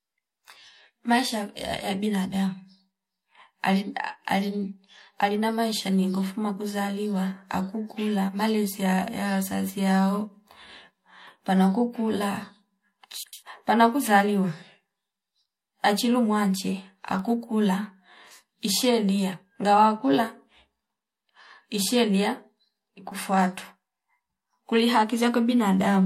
Maiasha ya- yaya binadamu alim- alina maisha nyingo fuma kuzaliwa akukula malezi ya- ya wazazi yao pano kukula chi pana kuzaliwa achilu mwanje akukula isheria ngawa kula isheria ikufwatu kuli haki zakwe binadamu